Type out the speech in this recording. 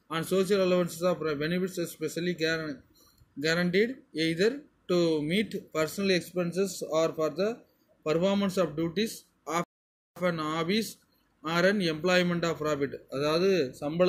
and social allowances of benefits specially care guaranteed either to meet personal expenses or for the performance of duties of an office or an employment of profit அதாவது